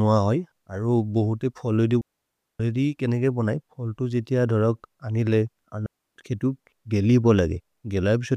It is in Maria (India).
है अरो बहुते फोलेरि फोलेरि केनगे बनै। फोलेतु जितिय धरक् अनिले अनबिस्वद् केतु गेलि बोलगे गेल अबिस्वद्